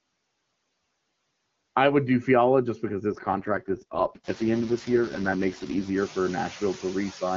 I would do Fiala just because his contract is up at the end of this year, and that makes it easier for Nashville to re-sign